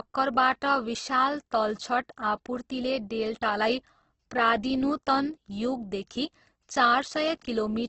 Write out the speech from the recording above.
टक्करबाट विशाल तलछट आपूर्तिले डेल्टालाई प्रादिनुतन युगदेखि चार सय किलोमिटरको